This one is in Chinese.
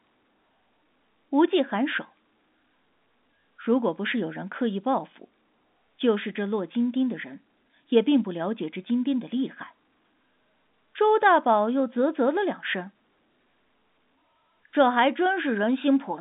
无忌颔首。如果不是有人刻意报复，就是这落金钉的人，也并不了解这金钉的厉害。周大宝又啧啧了两声，这还真是人心叵